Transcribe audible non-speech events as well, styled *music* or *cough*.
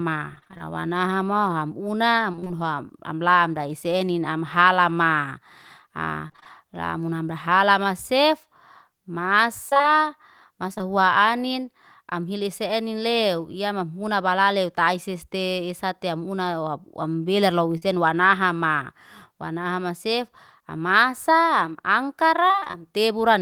Rawanaham mo ham una, ham una ho am lam dai senina, am hala ma. A lamuna mdahala sef, masaa. Masa hua anin, am hili senin lew, ya mam huna balale taiseste. Esa te am una *hesitation* wamubelar lau sen wanahama. Wanaha ma sef, amasaa, am angkara, am tebura